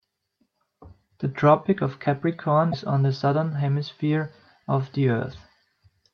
The Tropic of Capricorn is on the Southern Hemisphere of the earth.